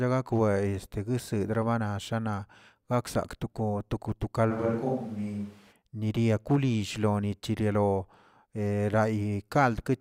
yagakbey este gusebranashana gaksak toko- toko tokald belꞌ gonꞌ ni- niria kuli nori chirialo erayi kald